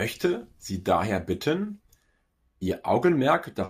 möchte Sie daher bitten, Ihr Augenmerk